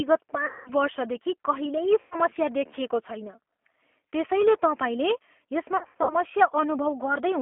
विगत पाँच वर्षदेखि कहिल्यै समस्या देखिएको छैन, त्यसैले तपाईँले यसमा समस्या अनुभव गर्दै